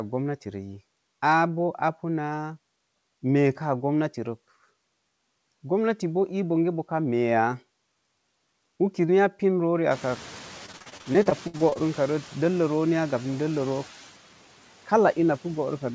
gomnati rei yi a boo a pu nə meekə gomnati rek, gomnati boo ii bonge boo ka meya, uki ne pin roo riak, netta, pu, boorumpa roo delloroo kalla ina pu boorum